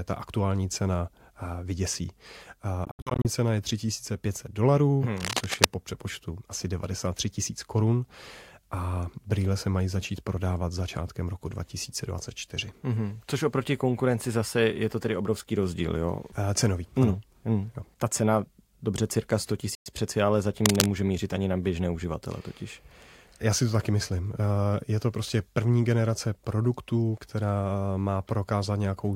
ta aktuální cena eh, vyděsí. Eh, aktuální cena je 3500 dolarů, hmm. což je po přepočtu asi 93 000 korun a brýle se mají začít prodávat začátkem roku 2024. Mm-hmm. Což oproti konkurenci zase je to tedy obrovský rozdíl, jo? E, cenový, mhm. ano. Mm, Jo. Ta cena dobře cirka 100 tisíc přeci, ale zatím nemůže mířit ani na běžné uživatele totiž. Já si to taky myslím. Eh, je to prostě první generace produktů, která má prokázat nějakou